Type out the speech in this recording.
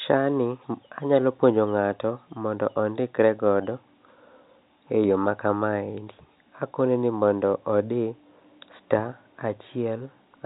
SHA ni anyalo puonjo ng'ato mondo ondikregodo eyo ma kamaendi. Akone ni mondo odi star